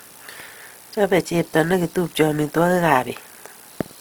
Chobe chepto nekitupche amitwogik ab pet